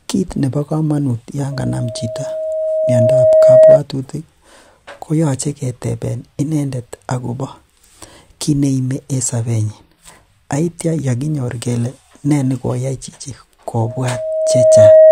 kit nebo kamanut Yoon ksnam chito miandob kabuatutik ih koyache keteben inendet akopo kineime en sabet nyin. Aitya yekinyor kele nee nekoyai chichi kobut chechang